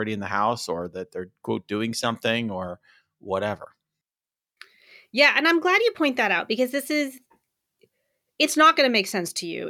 in the house or that they're quote doing something or whatever yeah and i'm glad you point that out because this is it's not going to make sense to you